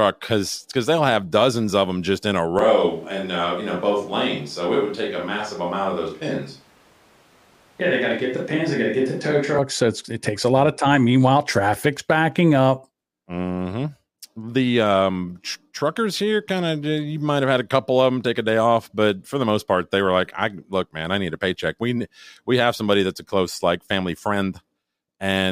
truck because because they'll have dozens of them just in a row and uh, you know both lanes. So it would take a massive amount of those pins. Yeah, they got to get the pins. They got to get the tow trucks. So it takes a lot of time. Meanwhile, traffic's backing up. Mm-hmm. The um, tr- truckers here kind of you might have had a couple of them take a day off, but for the most part, they were like, "I look, man, I need a paycheck. We we have somebody that's a close like family friend, and